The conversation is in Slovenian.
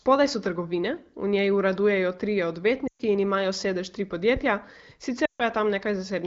Spodaj so trgovine, v njej uradujejo trije odvetniki in imajo sedež tri podjetja, sicer pa je tam nekaj zasebnih